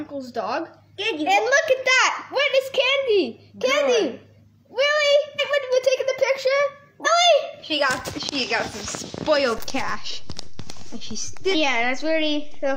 uncle's dog. And look at that. Witness Candy. Candy. Good. Willie. when we're taking the picture. Willie. She got she got some spoiled cash. And she's still. yeah, that's really the